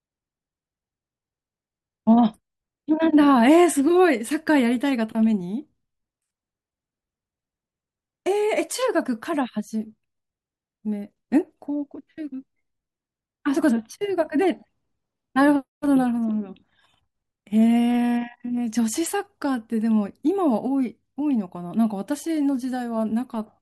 あ、そうなんだ。えー、すごい。サッカーやりたいがために。えー、え中学から始め、ん高校、中学。あ、そっかそっか、中学で、なるほど、なるほど、なるほど。へえ、女子サッカーってでも今は多い、多いのかななんか私の時代はなかっ